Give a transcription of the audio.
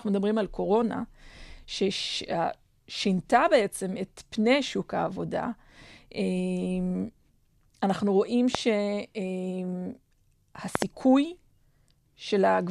אנחנו מדברים על קורונה, ששינתה בעצם את פני שוק העבודה, אמ, אנחנו רואים שהסיכוי אמ, של